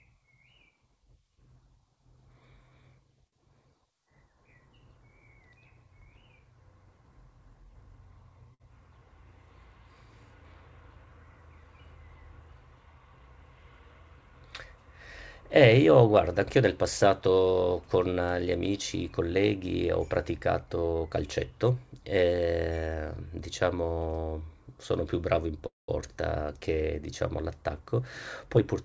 E io, guarda, anch'io nel passato con gli amici, i colleghi, ho praticato calcetto e diciamo sono più bravo in porta che diciamo all'attacco. Poi